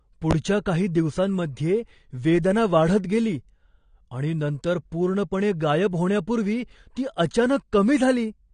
पुढच्या काही दिवसांमध्ये वेदना वाढत गेली आणि नंतर पूर्णपणे गायब होण्यापूर्वी ती अचानक कमी झाली!